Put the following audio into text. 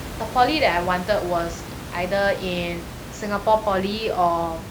the poly that I wanted was either in Singapore-Poly or